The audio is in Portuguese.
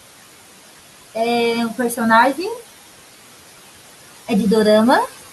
É um personagem? É de dorama?